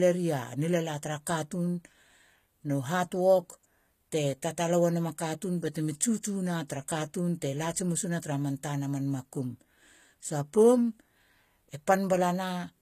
taleria nilala tara katun nu hatwok te tatal wanema katun batemi tsutsuna tara katun te la tsimusina tara man tana man makum. Hesitation. poum e pan balana